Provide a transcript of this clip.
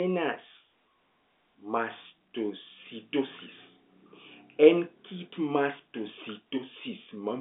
Cutaneous mastocytosis en kit mastocytosis ma